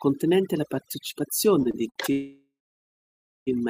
contenente la partecipazione di Tim